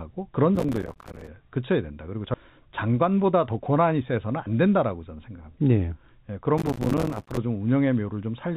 하고 그런 정도의 역할에 그쳐야 된다. 그리고 장관보다 더 권한이 세서는 안 된다라고 저는 생각합니다. 네. 예, 그런 부분은 앞으로 좀 운영의 묘를 좀 살려